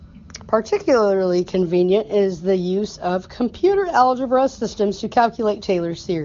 Particularly convenient is the use of computer algebra systems to calculate Taylor